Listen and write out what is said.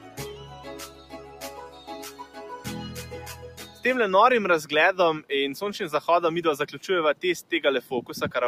tem lenorim razgledom in sončnim zahodom midva zaključujeva test tega lefokusa